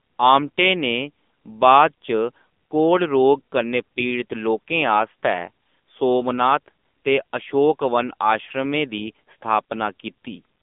आमटे ने बाद इच कोढ़ रोग कन्नै पीड़त लोकें आस्तै सोमनाथ ते अशोकवन आश्रमें दी स्थापना कीती।